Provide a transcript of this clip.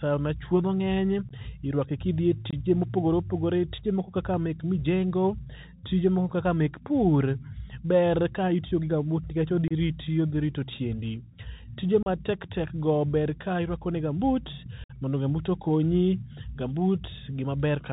sama chuodho ng'eny, iruake kidhi e tije mopogore opogore, tije moko kaka mek mijengo, tije mokom kaka mek pur. Ber kitiyo kod gambut nikech odhi rito dendi. Tije matek tek g ber kirwako negi gambut modo okonyi. Gambut gima ber